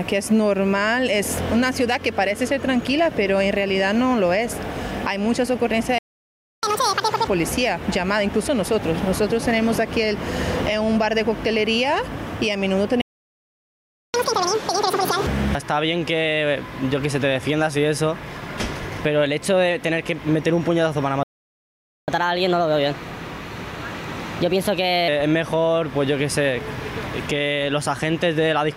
que es normal, es una ciudad que parece ser tranquila, pero en realidad no lo es. Hay muchas ocurrencias de noche de parte del cuerpo de policía, llamada, incluso nosotros. Nosotros tenemos aquí eh, un bar de coctelería y a menudo tenemos que intervenir, pedir intervención policial. Está bien que yo que se te defiendas y eso, pero el hecho de tener que meter un puñadazo para matar a alguien no lo veo bien. Yo pienso que es mejor, pues yo que sé, que los agentes de la